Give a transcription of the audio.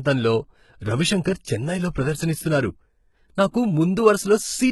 వారాంతంలో రవిశంకర్ చెన్నైలో ప్రదర్శన ఇస్తున్నారు, నాకు ముందు వరుసలో సీట్లు